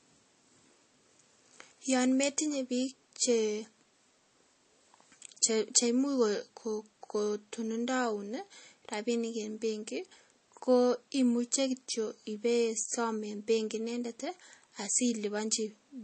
Yoon metinye biik cheimuch kondeun rabinik en benki koimuche kityo ibesom en benki inendet asiliponchi